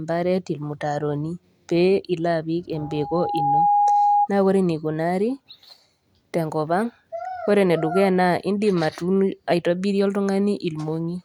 emparet ilmutaaroni pee ilo apik empeko ino, naa ore eneikunaari, tenkop ang' ore ene dukuya naa indim aitobirie oltung'ani ilmong'i,